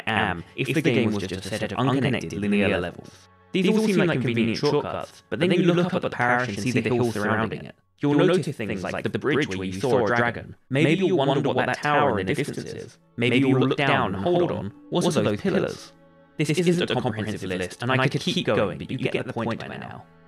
am if the game was just a set of unconnected linear levels. These all seem like convenient shortcuts, but then you look up at the parish and see the hills surrounding it. You'll notice things like the bridge where you saw a dragon. Maybe you'll wonder what that tower in the distance is, Maybe you'll look down and hold on, what are those pillars? This isn't a comprehensive list, and I could keep going, but you get the point by now.